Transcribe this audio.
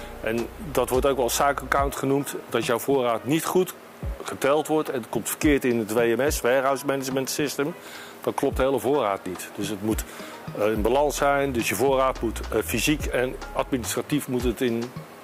En dat wordt ook wel suikercount genoemd, dat jouw voorraad niet goed geteld wordt en het komt verkeerd in het WMS, Warehouse Management System, dan klopt de hele voorraad niet. Dus het moet eh, in balans zijn, dus je voorraad moet eh, fysiek en administratief moet het in